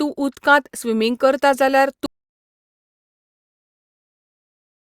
तूं उदकांत स्विमींग करता जाल्यार तूं